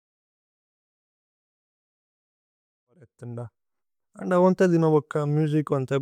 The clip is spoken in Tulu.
ഫ്രേശ് ഹപുന് കേനു നേഗ। ഓഫിസ് പോനഗ, ഇദിന ഓല പോര ഏതിന്ദ। ഓന്ദ വന്തേ ദിന ബക മുജിക് വന്തേ